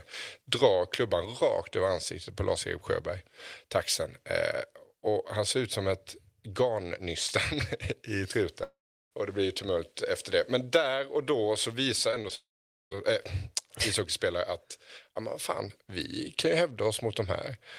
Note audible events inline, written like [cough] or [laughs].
drar klubban rakt över ansiktet på Lars-Erik Sjöberg, taxen. Eh, och han ser ut som ett garnnystan [laughs] i truten. Och det blir ju tumult efter det. Men där och då så visar ändå äh, [clears throat] ishockeyspelare att ja, men fan, vi kan ju hävda oss mot de här.